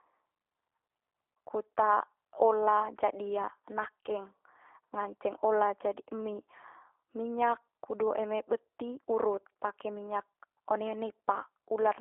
kut olah jadi nakeng. Nganceng olah jadi emi minyak kudu eme beti urut pake minyak one nepa, ular